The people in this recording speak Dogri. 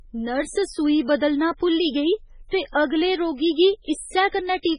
नर्स सूई बदलना भुल्ली गेई ते अगले रोगी गी इस्सै कन्नै